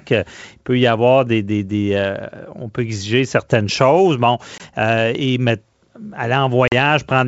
il peut y avoir des... Euh, on peut exiger certaines choses, bon, euh, et aller en voyage, prendre